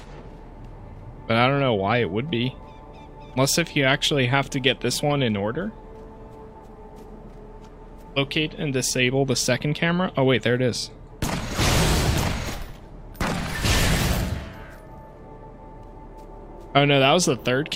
But I don't know why it would be. Unless if you actually have to get this one in order. Locate and disable the second camera. Oh wait, there it is. Oh no, that was the third